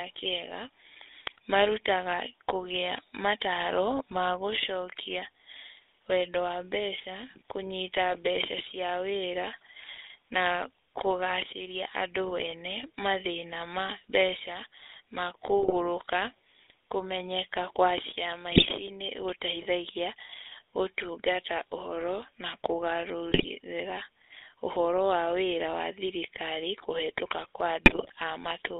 kĩega. Marutaga kũgĩa mataro magũcokia wendo wa mbeca, kũnyita mbeca cia wĩra, na kũgacĩria andũ o ene mathĩna ma mbeca, makũgũrũka. Kũmenyeka gwa ciama ici nĩ gũteithagĩa ũtungata ũhoro na kũgarũrĩra ũhoro wa thirikari, kũhetũka andũ a matũũra.